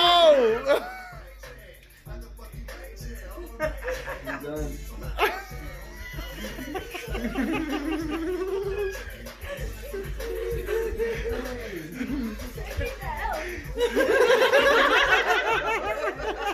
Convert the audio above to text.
Oh! i done.